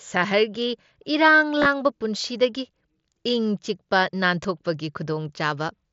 ꯁꯍꯔꯒꯤ ꯏꯔꯥꯡ ꯂꯥꯡꯕ ꯄꯨꯟꯁꯤꯗꯒꯤ ꯏꯪ ꯆꯤꯛꯄ ꯅꯥꯟꯊꯣꯛꯄꯒꯤ ꯈꯨꯗꯣꯡꯆꯥꯕ